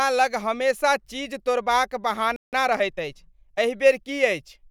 लग हमेशा चीज तोड़बाक बहाना रहैत अछि। एहि बेर की अछि?